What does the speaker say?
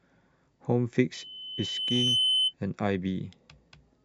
Home Fix It's Skin and AIBI